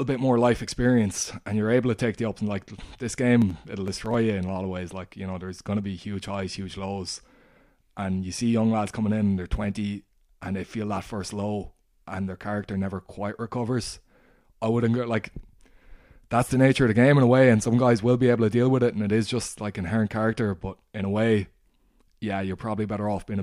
bit more life experience and you're able to take the ups and like this game it'll destroy you in a lot of ways like you know there's going to be huge highs huge lows and you see young lads coming in they're 20 and they feel that first low and their character never quite recovers i would not like that's the nature of the game in a way and some guys will be able to deal with it and it is just like inherent character but in a way yeah you're probably better off being